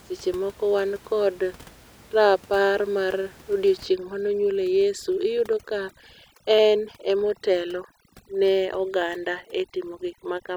sechemoko wan kod rapar mar odieching' manonyuole Yesu, iyudo ka en emotelo ne oganda e timo gik